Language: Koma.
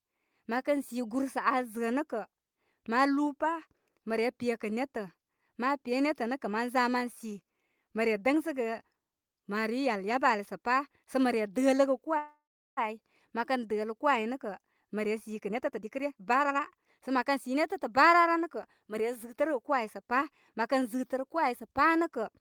Mə kən si gur sə aa, zə'ə' nə' kə, ma lūū pa' mə re pe kə' netə. Ma pe netə nə kə mən za mən si. Mə re dəŋsagə marii yal yabə ali sə pa sə mə re dələ koo ai. Mə kən dələ koo ai nə kə, mə re sitəgə netətə dikə' barara. Sə mə kən si netətə bararara nə kə mə zɨtərəgə koo ai sə pa'. Mə kən zɨtərə koo aisə pa nə' kə',